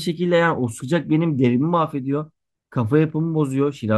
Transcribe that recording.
şekilde yani o sıcak benim derimi mahvediyor. Kafa yapımı bozuyor,